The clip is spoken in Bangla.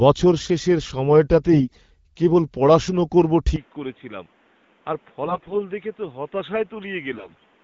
বছর শেষের সময়টাতেই কেবল পড়াশোনা করব ঠিক করেছিলাম আর ফলাফল দেখে তো হতাশায় তলিয়ে গেলাম।